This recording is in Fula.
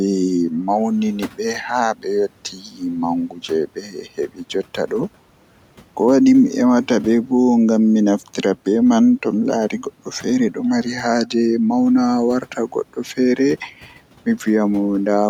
jei mawnini ɓe haa ɓe yotti Mangu jei ɓe woni jonta, Do ko wadi mi emata ɓe bo ngam mi naftira be man tomi laari goɗɗo feere ɗon mari haaje mauna warta goɗɗo feere miviya nda